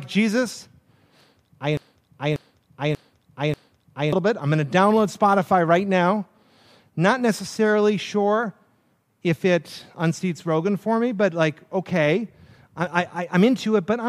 Jesus, I little bit. I'm going to download Spotify right now. Not necessarily sure if it unseats Rogan for me, but like, okay, I, I, I'm into it, but I'm